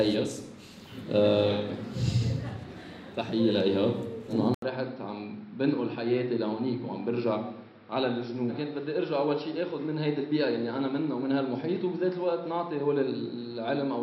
متيس آه، تحيه لها انه انا رحت عم بنقل حياتي لهونيك وعم برجع على الجنوب كنت بدي ارجع اول شيء اخذ من هيدي البيئه اللي انا منها ومن هالمحيط وبذات الوقت نعطي هول العلم او